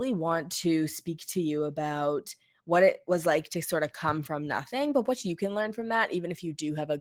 want to speak to you about what it was like to sort of come from nothing, but what you can learn from that, even if you do have a